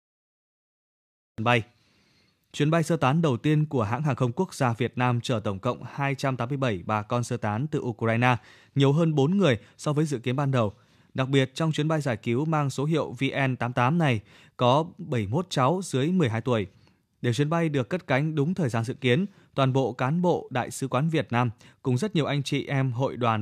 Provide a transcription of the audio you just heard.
và sân bay – Chuyến bay sơ tán đầu tiên của hãng hàng không quốc gia Việt Nam chở tổng cộng 287 bà con sơ tán từ Ukraine, nhiều hơn 4 người so với dự kiến ban đầu. Đặc biệt, trong chuyến bay giải cứu mang số hiệu VN88 này có 71 cháu dưới 12 tuổi. Để chuyến bay được cất cánh đúng thời gian dự kiến, toàn bộ cán bộ Đại sứ quán Việt Nam cùng rất nhiều anh chị em hội đoàn